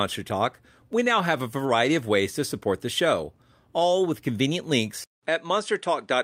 Monster Talk, we now have a variety of ways to support the show, all with convenient links at monstertalk.org